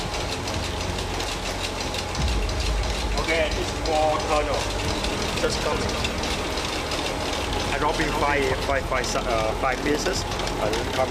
Okay, it's for tunnel. Just coming. I drop in five, five, five, uh, five pieces. I coming